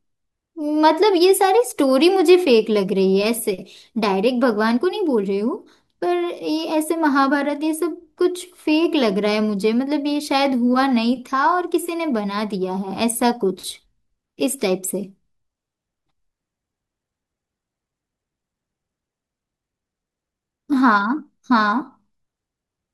मतलब ये सारी स्टोरी मुझे फेक लग रही है ऐसे डायरेक्ट भगवान को नहीं बोल रही हूँ पर ये ऐसे महाभारत ये सब कुछ फेक लग रहा है मुझे मतलब ये शायद हुआ नहीं था और किसी ने बना दिया है ऐसा कुछ इस टाइप से हाँ हाँ